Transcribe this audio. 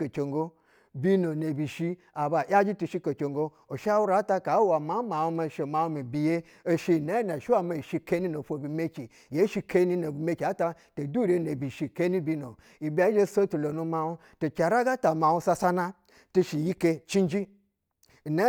congo bino ne bishi aba ‘yajɛ tishi kocongo ushanra ta kaa uwɛ maa miauɧ mɛ miauɧ biye ishɛ uwɛmaa ishikeni nofwo bimeci. Ye shikeni ne bi meci ata tedure ne bishi keni bino ibɛ ɛzhɛ sozulonu miauɧ. Ti caraga ta miauɧ sasana tɛ shɛ iyi ke cinji nɛɛ